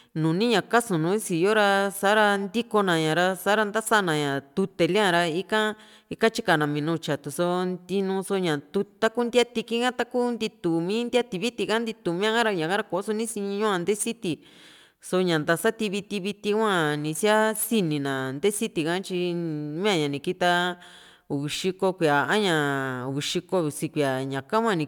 nuni ña kasu nu síoo ra sa´ra ntokina ña ra sa´ra ntasa na ña tute lia ra ika ika tyika na minu tyatu so ntiinu so ña taku ntíaa tiki´n ha taku ntiitu mi ntíaa tiviti ka ntituu miaa ra ñaka ra koso ni siniñu ña nte siti so´ña nta sati viti viti hua ni kisia sini na nte siti ka tyi mia´ña ni kita uvi xiko kuíaa a ña uvi xiko usi kuíaa ñaka hua ni